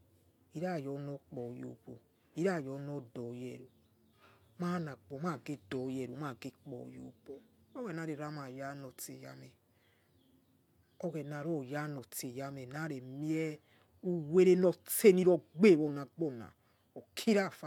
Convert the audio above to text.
irayo nokpoyobo ira yonodoya ero managbo mage doyaero mage kpoyaobo oghena reramayanote yameh oghena roya yanote yame naremie uwere note nirogbe wonagbona okirafaninari